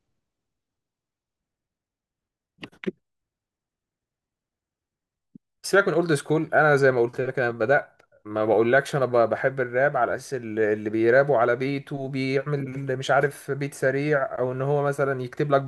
سيبك من اولد سكول انا زي ما قلت لك انا بدات ما بقولكش انا ب- بحب الراب على اساس ال- اللي بيرابوا على بيت وبيعمل مش عارف بيت سريع او ان هو مثلا يكتب لك